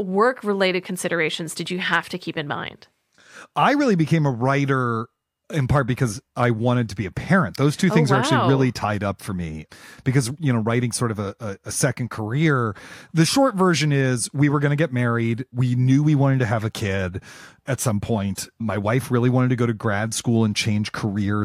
work related considerations did you have to keep in mind? I really became a writer in part because I wanted to be a parent. Those two oh, things oh, wow. are actually really tied up for me because, you know, writing sort of a, a, a second career. The short version is we were going to get married. We knew we wanted to have a kid at some point. My wife really wanted to go to grad school and change careers